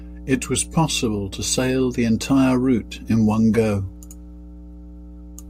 It was possible to sail the entire route in one go.